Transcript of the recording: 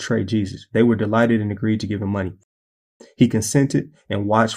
betray Jesus. They were delighted and agreed to give him money. He consented and watched